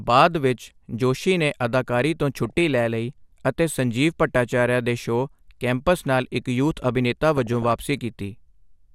ਬਾਅਦ ਵਿੱਚ, ਜੋਸ਼ੀ ਨੇ ਅਦਾਕਾਰੀ ਤੋਂ ਛੁੱਟੀ ਲੈ ਲਈ ਅਤੇ ਸੰਜੀਵ ਭੱਟਾਚਾਰੀਆ ਦੇ ਸ਼ੋਅ ਕੈਂਪਸ ਨਾਲ ਇੱਕ ਯੂਥ ਅਭਿਨੇਤਾ ਵਜੋਂ ਵਾਪਸੀ ਕੀਤੀ।